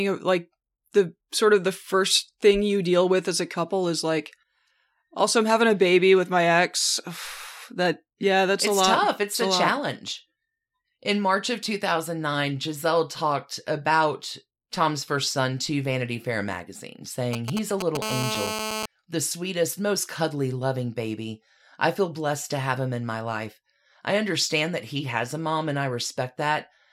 of like the sort of the first thing you deal with as a couple is like, also, I'm having a baby with my ex. That yeah, that's it's a lot. tough. It's, it's a, a challenge. In March of 2009, Gisele talked about Tom's first son to Vanity Fair magazine, saying, He's a little angel, the sweetest, most cuddly, loving baby. I feel blessed to have him in my life. I understand that he has a mom and I respect that.